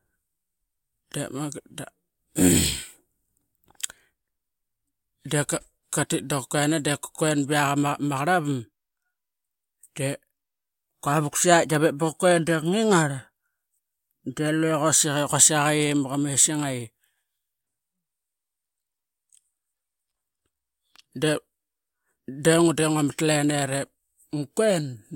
Dep magat deka tit da qa kuen deqangigar delue quasik quasik a qit emak ama esingaie de dengua denguamat leniara ip ngua kuen